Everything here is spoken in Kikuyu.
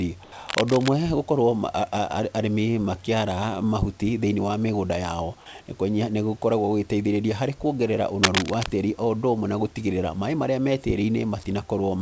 Ũndũ ũmwe gũkorwo arĩmi makĩara mahuti thĩ-inĩ wa mĩgũnda yao nĩ gũkoragwo gũgĩteithĩrĩria harĩ kwongerera ũnoru wa tĩri o ũndũ ũmwe na gũtigĩrĩra maaĩ marĩ me tĩri-inĩ matinakorwo